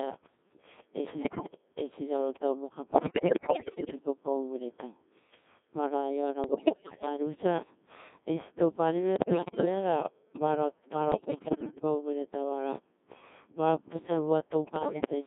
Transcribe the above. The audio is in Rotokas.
eisi raro vokapapeira eisi ruipapauvereita varao aioara vova kepaa ari vosa eisi touparivere atoia ra varao varaopaita ruipauvereita varao vosa voa toupave eise